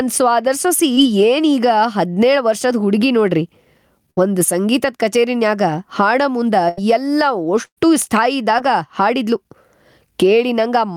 ನನ್‌ ಸ್ವಾದರ್‌ ಸೊಸಿ ಏನ್‌ ಈಗ ಹದ್ನೇಳ್‌ ವರ್ಷದ ಹುಡ್ಗಿ ನೋಡ್ರಿ, ಒಂದ್‌ ಸಂಗೀತ್‌ ಕಚೇರಿನ್ಯಾಗ ಹಾಡಮುಂದ ಯಲ್ಲಾ ಓಷ್ಟೂ ಸ್ಥಾಯಿದಾಗ್‌ ಹಾಡಿದ್ಲು, ಕೇಳಿ ನಂಗ